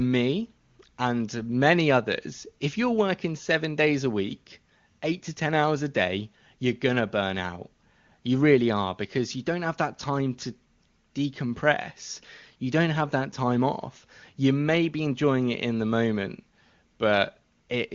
me, and many others, if you're working seven days a week, eight to 10 hours a day, you're going to burn out. You really are because you don't have that time to decompress. You don't have that time off. You may be enjoying it in the moment, but it